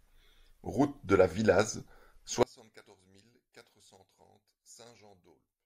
Route de la Villaz, soixante-quatorze mille quatre cent trente Saint-Jean-d'Aulps